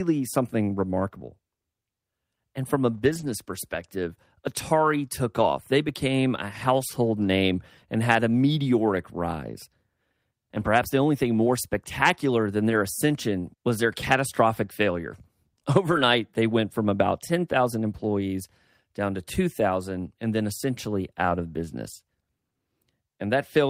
really something remarkable. And from a business perspective, Atari took off. They became a household name and had a meteoric rise. And perhaps the only thing more spectacular than their ascension was their catastrophic failure. Overnight, they went from about 10,000 employees down to 2,000 and then essentially out of business. And that